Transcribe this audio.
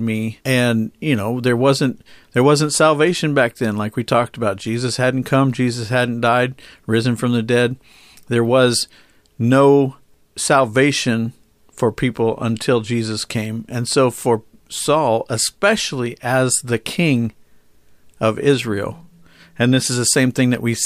me, and, you know, there wasn't there wasn't salvation back then, like we talked about. Jesus hadn't come, Jesus hadn't died, risen from the dead. There was no salvation for people until Jesus came. And so for Saul, especially as the king of Israel, and this is the same thing that we